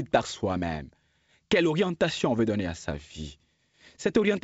par soi-même quelle orientation on veut donner à sa vie, cette